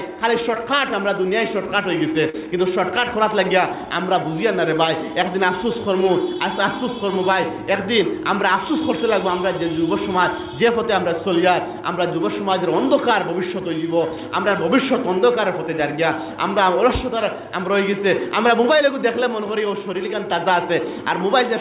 খালি শর্টকাট আমরা দুনিয়ায় শর্টকাট হয়ে গেছে কিন্তু শর্টকাট খরাত লাগিয়া আমরা বুঝিয়া না রে ভাই একদিন আফসুস কর্ম আজ আফসুস কর্ম ভাই একদিন আমরা আফসুস করতে লাগবো আমরা যে যুব সমাজ যে পথে আমরা চলিয়া আমরা যুব সমাজের অন্ধ অন্ধকার ভবিষ্যৎ হইব আমরা ভবিষ্যৎ অন্ধকার হতে যার গিয়া আমরা অলস্যতার আমরা হয়ে গেছে আমরা মোবাইলে দেখলে মনে করি ও শরীর কান তাজা আছে আর মোবাইল যে